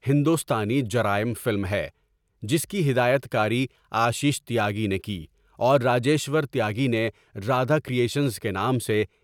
ہندوستانی جرائم فلم ہے جس کی ہدایت کاری آشش تیاگی نے کی اور راجیشور تیاگی نے رادھا کرئیشنز کے نام سے